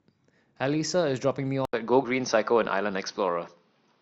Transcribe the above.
Allyssa is dropping me off at Gogreen Cycle and Island Explorer